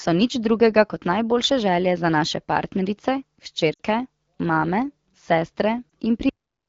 niso nič drugega kot najboljše želje za naše partnerice, hčerke, mame, sestre in prijateljice.